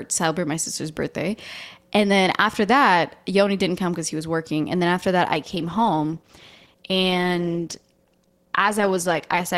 to celebrate my sister's birthday. And then after that, Yoni didn't come because he was working. And then after that, I came home and as I was like, as I